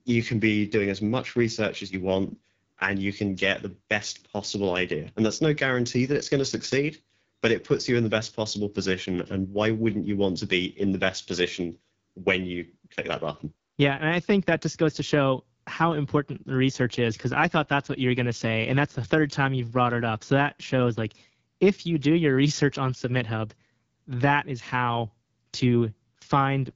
you can be doing as much research as you want and you can get the best possible idea. And that's no guarantee that it's going to succeed, but it puts you in the best possible position. And why wouldn't you want to be in the best position when you click that button? Yeah. And I think that just goes to show how important the research is because I thought that's what you were going to say. And that's the third time you've brought it up. So that shows like if you do your research on SubmitHub, that is how to find